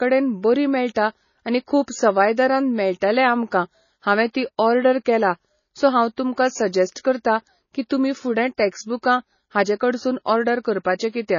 कडेन बरी मेळटा आनी खूब सवाय दरान मेळटले आमकां हांवें तीं ओर्डर केला सो हांव तुमकां सजेस्ट करता की तुमी फुडें टॅक्सबूकां हाजे कडसून ओर्डर करपाचे कित्याक